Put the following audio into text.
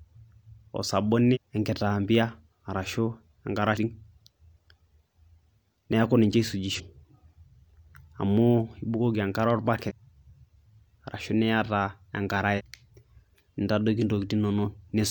osabuni, enkitambaa arashu enkarasha ntokitin, neeku ninje isujishereki amu ibukoki enkare orbaket ashu niyata enkarae nintadoiki ntokitin inonok